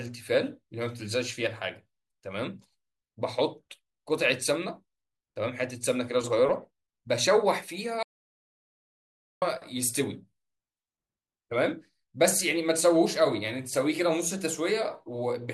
التيفال اللي ما بتلزقش فيها الحاجه تمام بحط قطعه سمنه تمام حته سمنه كده صغيره بشوح فيها هو يستوي تمام بس يعني ما تسويهوش قوي يعني تسويه كده نص التسويه وبحيث